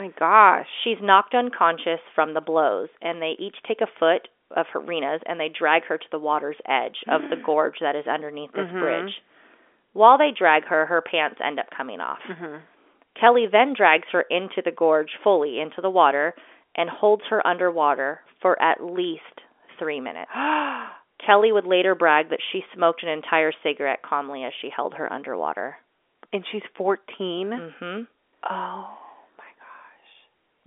my gosh. She's knocked unconscious from the blows, and they each take a foot of her Reena's and they drag her to the water's edge of the gorge that is underneath this mm-hmm. bridge. While they drag her, her pants end up coming off. Mm-hmm. Kelly then drags her into the gorge fully into the water and holds her underwater for at least three minutes. Kelly would later brag that she smoked an entire cigarette calmly as she held her underwater. And she's 14? Mm-hmm. Oh my gosh.